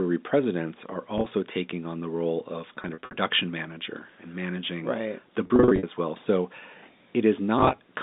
brewery presidents are also taking on the role of kind of production manager and managing right. the brewery as well. So it is not